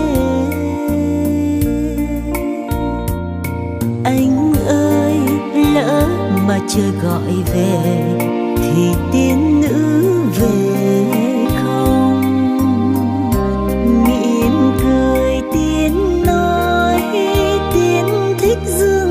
anh ơi lỡ mà chưa gọi về thì tiên nữ